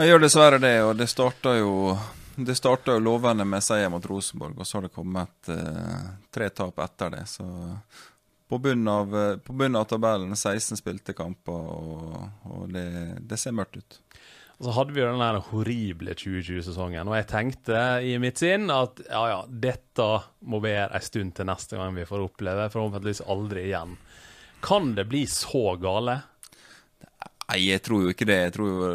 Han gjør dessverre det, og det starta jo det starta jo lovende med seier mot Rosenborg, og så har det kommet eh, tre tap etter det. Så på bunnen av, eh, på bunnen av tabellen 16 spilte kamper, og, og det, det, ser mørkt ut. Og så hadde vi jo den der horrible 2020-sesongen, og jeg tenkte i mitt sinn at ja, ja, dette må være en stund til neste gang vi får oppleve, for forhåpentligvis aldri igjen. Kan det bli så gale? Nei, jeg tror jo ikke det. Jeg tror jo